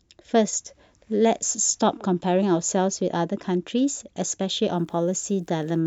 first let's stop comparing ourselves with other countries especially on policy dilemmas